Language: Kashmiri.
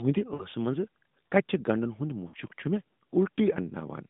تُہندِ ٲسہٕ منٛز کچہٕ گنڈن ہند مشُک چھ مےٚ اُلٹی انناوان۔